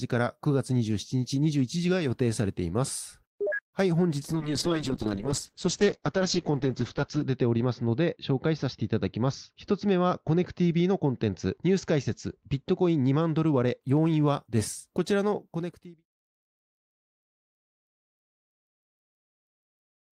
時から9月27日21時が予定されています。はい、本日のニュースは以上となります。そして、新しいコンテンツ2つ出ておりますので、紹介させていただきます。1つ目は、コネク TV のコンテンツ、ニュース解説、ビットコイン2万ドル割れ、要因はです。こちらのコネク TV では、コインポスト代表、鏡隆人と編集部、渋谷優太が現状